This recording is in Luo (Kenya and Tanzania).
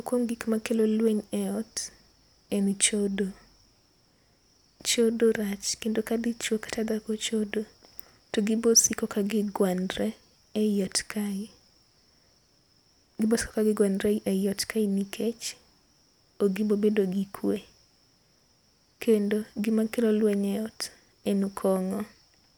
kuom gik ma kelo lweny e ot en chodo. Chodo rach kendo ka dichuo kata dhako chodo to gi bi siko ka gi gwanre e ot kae nikech ok gi bi bedo gi kwe. Kendo gi ma kelo lweny e ot en kong'o